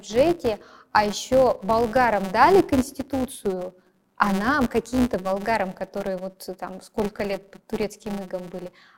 бюджете. А еще болгарам дали конституцию, а нам, каким-то болгарам, которые вот там сколько лет под турецким игом были,